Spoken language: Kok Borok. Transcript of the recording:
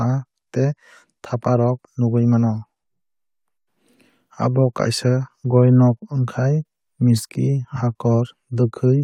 tei thapa rok nugwui mano. Abo kaisa goi nok wngkhai miski hakor dwkhwui